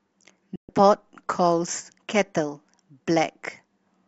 the pot calls kettle black